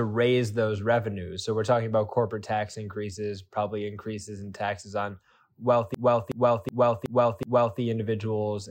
raise those revenues. So we're talking about corporate tax increases, probably increases in taxes on wealthy individuals